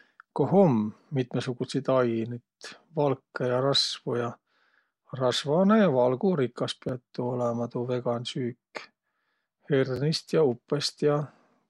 koh um mitmõsugutsit ainit: valkõ ja rasvo ja. Rasvanõ ja valgurikas piät tuu olõma, tuu vegansüük. Hernist ja upõst ja